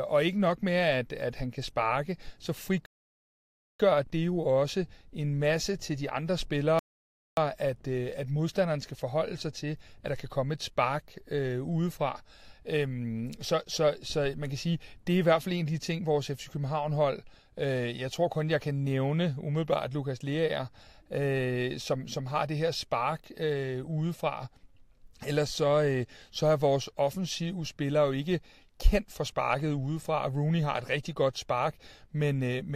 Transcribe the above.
og ikke nok med, at, at han kan sparke, så frigør det jo også en masse til de andre spillere, at, øh, at modstanderen skal forholde sig til, at der kan komme et spark øh, udefra. Øhm, så, så, så man kan sige, det er i hvert fald en af de ting, vores FC København-hold, øh, jeg tror kun, jeg kan nævne umiddelbart Lukas Leaer, øh, som, som har det her spark øh, udefra. Ellers så, øh, så er vores offensive spiller jo ikke kendt for sparket udefra, Rooney har et rigtig godt spark, men, øh,